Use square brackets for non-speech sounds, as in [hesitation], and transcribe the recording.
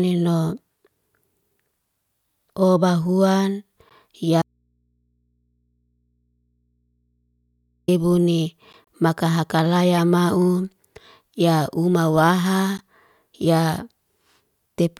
ane no [hesitation] obahuwan. Yaa tebuni makahakalaya maa'um. Yaa umawaaha. Yaa